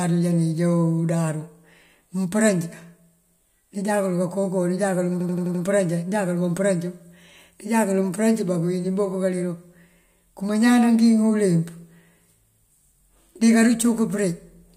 já nín joo undandu bampërant nënjá kul koonko injá kul bampërant injá kul mëmpërantëbá këwín imbok kaliroŋ. Kuma iñaan nangíŋi uleemp dikancunk përe